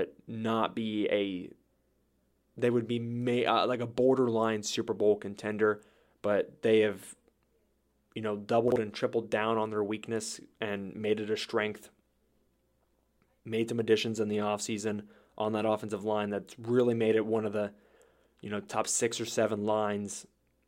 not be a. They would be ma- uh, like a borderline Super Bowl contender, but they have, you know, doubled and tripled down on their weakness and made it a strength made some additions in the offseason on that offensive line that's really made it one of the you know top six or seven lines